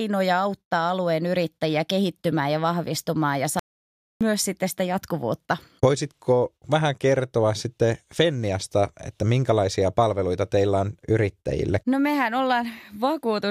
keinoja auttaa alueen yrittäjiä kehittymään ja vahvistumaan ja myös sitten sitä jatkuvuutta. Voisitko vähän kertoa sitten Fenniasta, että minkälaisia palveluita teillä on yrittäjille? No mehän ollaan